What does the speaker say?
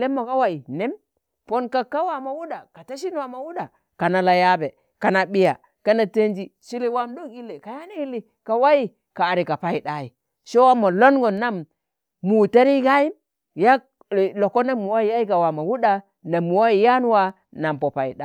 mo ga wayi nem, Pon kak ka waamo wuɗa ka tẹsin, waamo wuɗa kana la yạabe, kana ɓiya, kana tenji Silip waam ɗok ille ka yaan yilli ka wai ka adi ka Paiɗai se waam mon longon nam mụu tẹdi gayim, yak loko nam mu wai yai ga waamo wuɗa, nam mu wai yạan wạa nam Po Paiɗai